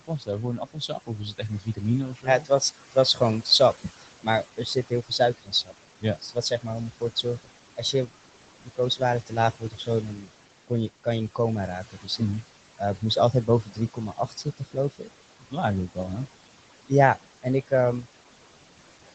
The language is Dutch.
was dat? Gewoon een appelsap? Of is het echt met vitamine of zo? Ja, het was, het was gewoon sap. Maar er zit heel veel suiker in sap. Ja. Dus wat zeg maar om ervoor te zorgen. Als je glucosewaarde te laag wordt of zo, dan kon je, kan je in coma raken. Dus ik mhm. eh, moest altijd boven 3,8 zitten, geloof ik. Dat is laag ook al, hè? Ja, en ik... Ehm,